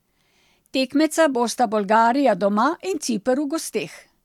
Tekmeca bosta Bolgarija doma in Ciper v gosteh.